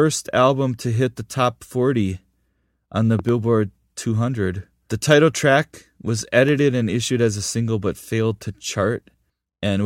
album to hit the top 40 on the Billboard 200. The title track was edited and issued as a single but failed to chart. And